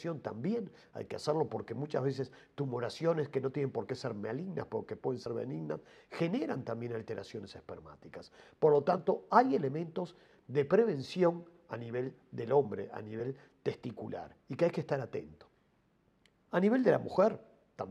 también. Hay que hacerlo porque muchas veces tumoraciones que no tienen por qué ser malignas, porque pueden ser benignas, generan también alteraciones espermáticas. Por lo tanto, hay elementos de prevención a nivel del hombre, a nivel testicular, y que hay que estar atento. A nivel de la mujer,